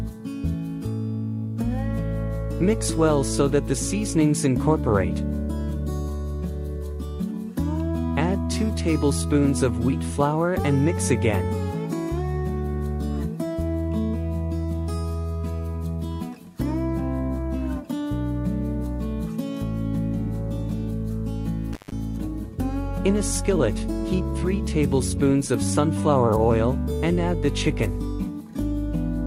Mix well so that the seasonings incorporate. Add 2 tablespoons of wheat flour and mix again. In a skillet, heat 3 tablespoons of sunflower oil, and add the chicken.